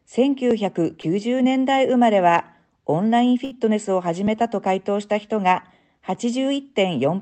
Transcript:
1990年代生まれはオンラインフィットネスを始めたと回答した人が81.4%